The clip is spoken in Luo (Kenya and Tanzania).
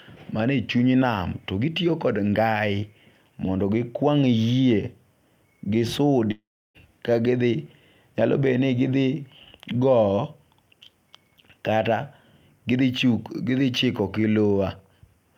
man e chuny nam. To gitiyo kod ngai mondo gikwang' yie. Kisudi ka gi dhi. Nyalo bed ni gidhi gow kata gidhi chiko gi luwa